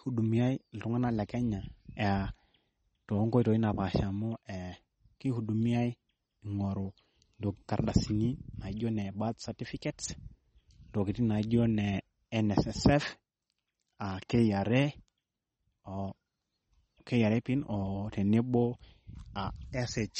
ihudumiai iltung`anak le Kenya aa too nkoitoi napaasha amu kihudumiai ing`oru nkardasini naijo ine birth certificate . Ntokitin naijo ine N.S.S.F , K.R.A, o K.R.A pin tenebo o S.H.A.